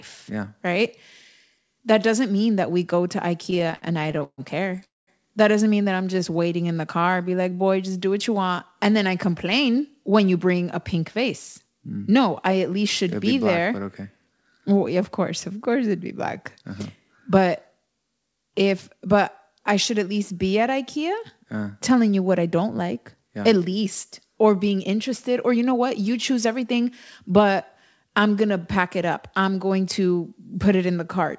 Yeah. Right? That doesn't mean that we go to IKEA and I don't care. That doesn't mean that I'm just waiting in the car, be like, boy, just do what you want. And then I complain when you bring a pink vase. Mm. No, I at least should It'll be, be black, there. okay. Well, of course, of course, it'd be black. Uh-huh. But if but I should at least be at IKEA uh, telling you what I don't like, yeah. at least, or being interested, or you know what, you choose everything, but I'm gonna pack it up. I'm going to put it in the cart.